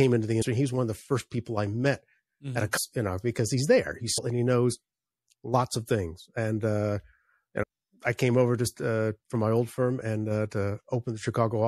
into the industry. He's one of the first people I met mm-hmm. at a mm-hmm. conference, you know, because he's there. He's and he knows lots of things. And, uh, you I came over just, uh, from my old firm and, uh, to open the Chicago